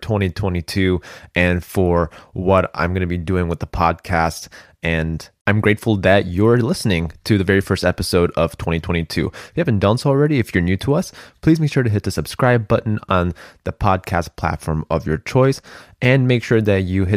2022 and for what I'm going to be doing with the podcast and I'm grateful that you're listening to the very first episode of 2022. If you haven't done so already, if you're new to us, please make sure to hit the subscribe button on the podcast platform of your choice and make sure that you hit